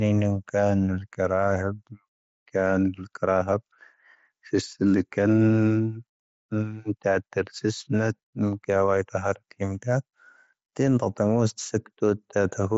ⵏⵓⵏⴳ ⴽⴰⴰⵏ ⵓⵍ ⴽⴰⵔⴰⵀⴰⴱ. ⴽⴰⴰⵏ ⵓⵍ ⴽⴰⵔⴰⵀⴰⴱ ⵙⵉⵙⵉ ⵍⵉⴽⴰⵏ ⵎⵓ ⵜⴰⵇⵜⵜⴰ ⵔⵙⴻ ⵙⵏⵓⵜ ⵏⵓⵏⴳ ⴳⴰⵡⴰ ⵉⵉⵜⴰⵀⴰⵔ ⴽⵉⵎⴱⴰⴰⵜ. ⵜⴻⵏ ⴷⴰⵜⴰⵏ ⵎⵡⴰⵙⵜ ⵣⵢⴽⵜⵓⴰⵜ ⴷⴰⵜⴰⵏ ⵎⵡⴰⵙⵜ ⵣⵢⴽⵜⵓⴰⵜ ⴰⵜⴰⵏ ⵎⵡⴰⵙⵜ ⵣⵢⴽⵜⵓⴰⵜ ⴰⵜⴰⵏ ⵎⵡⴰⵙⵜ ⵣⵢⴽⵜⵓⴰⵜ ⴰⵜⴰⵏ ⵎⵡⴰⵙⵜ ⵣⵢⴽⵜⵓⵜ ⵜⴳoⵓⵙⵀⵉⴻ